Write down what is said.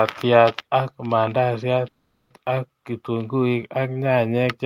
mkatiat ak mandasyat ako kitunguik ak nyanyek